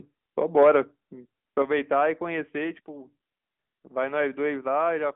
só bora. Aproveitar e conhecer, tipo, vai nós dois lá, já